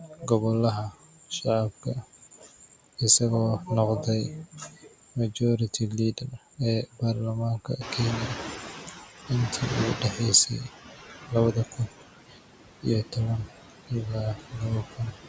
golaha shacabka, isagoo noqday Majority Leader ee baarlamaanka Kenya intii u dhaxaysay 2010 ilaa